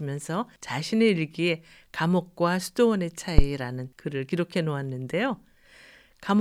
가르치면서 자신의 일기에 감옥과 수도원의 차이라는 글을 기록해 놓았는데요.